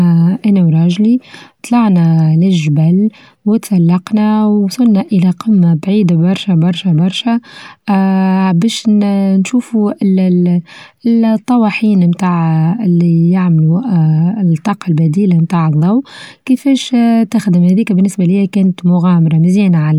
أنا-أنا وراجلي طلعنا للچبل وتسلقنا ووصلنا إلى قمة بعيدة برشا برشا برشا، آآ باش نشوفو ال-الطواحين بتاع آآ اللي يعملو آآ الطاقة البديلة بتاع الضو كيفش تخدم، هاديك بالنسبة ليا كانت مغامرة مزيانة